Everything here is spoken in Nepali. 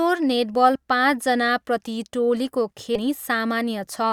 नेटबलमा पाँचजना प्रति टोलीको खेल पनि सामान्य छ।